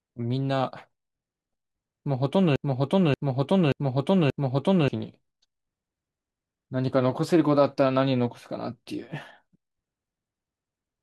みんな、もうほとんどの時に、何か残せる子だったら何を残すかなっていう。